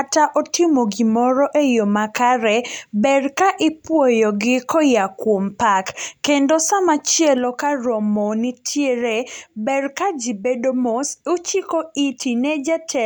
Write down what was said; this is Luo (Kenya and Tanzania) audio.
kata otimo gimoro e yo makare, ber ka ipuoyogi koya kuom pak, kendo sama chielo karomo nitiere ber ka jii bedo mos, uchiko iti ne jatelo